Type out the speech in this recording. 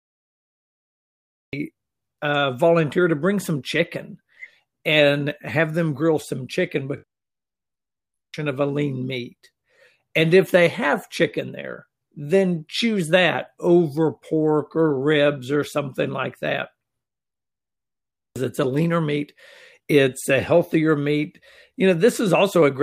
that uh, volunteer to bring some chicken and have them grill some chicken but of a lean meat. And if they have chicken there, then choose that over pork or ribs or something like that. It's a leaner meat, it's a healthier meat. You know, this is also a